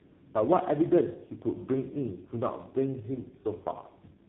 but what evidence he could bring in could not bring him so far